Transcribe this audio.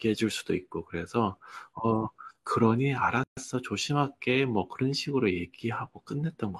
줄 수도 있고 그래서 어, 그러니 알았어. 조심할게. 뭐 그런 식으로 얘기하고 끝냈던 것